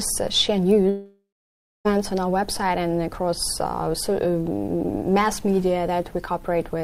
course uh, share news events on our website and across so, mm, mass media that we cooperate with,